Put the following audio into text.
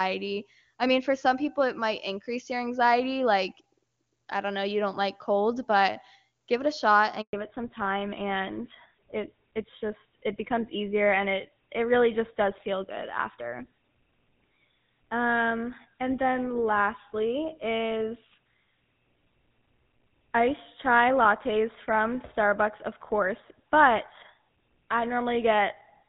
anxiety. I mean, for some people it might increase your anxiety like I don't know, you don't like cold, but give it a shot and give it some time and it it's just it becomes easier and it it really just does feel good after. Um, and then lastly is iced chai lattes from Starbucks, of course, but I normally get